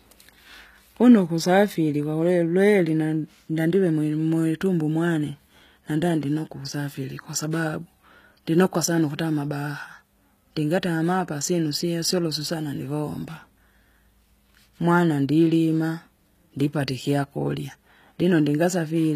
une ukusafiri waule lweri na- nandive mwi- mwitumbo umwane, nandandino kusafiri kwasababu, ndinokwa sana ukuta amabaha, ndingatama apa syinu sio- syoloso sana nivomba, mwana ndilima, ndipate ikyakura, lino ndingasafiri